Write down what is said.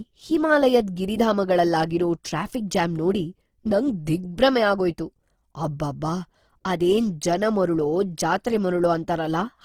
ಹಿಮಾಲಯದ್ ಗಿರಿಧಾಮಗಳಲ್ಲಾಗಿರೋ traffic jam ನೋಡಿ ನಂಗ್‌ ದಿಗ್ಭ್ರಮೆ ಆಗೋಯ್ತು. ಅಬ್ಬಬ್ಬಾ! ಅದೇನ್‌ ಜನ ಮರುಳೋ ಜಾತ್ರೆ ಮರುಳೋ ಅಂತಾರಲ